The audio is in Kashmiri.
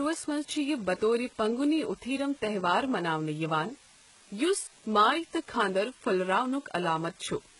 ناڈوہس منٛز چُھ یہِ بطور پنٛگوٗنی اُتھیٖرَم تہوار مَناونہٕ یِوان یُس ماے تہٕ خانٛدر پھۄلراونُک علامت چُھ ۔